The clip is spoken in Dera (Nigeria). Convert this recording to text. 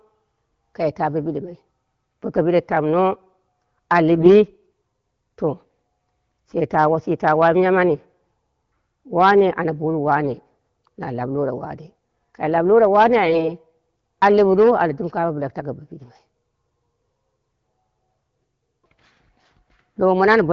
kaita bo bidimai, boko bide tamno a lɨbi, to shera shitawai miya mani wane ana bo wul wane na lab lora wane, kai lab lora wane ai o a lɨbru a ɓale dɨm kamai bɨla ku taku bo bidimai lowo mouo ay bo